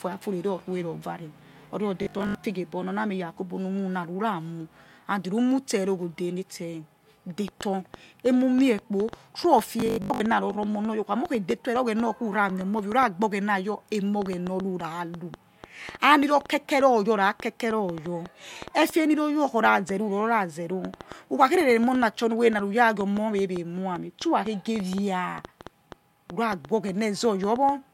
fio afurere vare or your detor oni afighi ebor na oni ami yakubu nu̱ huw na ru ra huw and ri̱ ruw tse eroghode nitseh detor emi umie kpo rufare egbe oghena ri or ru omo ni oya who kha khe mor detor we ya̱ ra oghena or khi who̱ ra mie omo via who ra gbor oghena your emi oghena ru̱ ra ru ani ru̱ ke̱ ke̱ ru̱ your ra keke ro your efe ni ru̱ or your or ra zaru ri ru ra̱ ze ru who kha khe rere na̱ ti onu wereh na reh who ra ghi omoh we we mu̱ hami turakhege viaah who ra gue oghenaezor your wo or